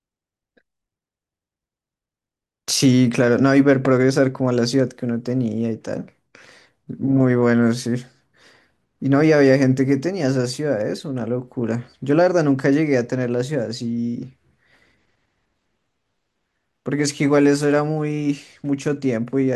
Sí, claro. No, y ver progresar como a la ciudad que uno tenía y tal. Muy bueno, sí. Y no, y había gente que tenía esas ciudades, una locura. Yo la verdad nunca llegué a tener las ciudades y Porque es que igual eso era muy mucho tiempo y